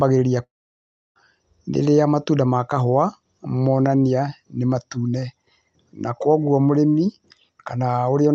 kambagĩrĩria rĩrĩa matunda ma kahũa monania nĩ matune, na koguo mũrĩmi, kana ũrĩa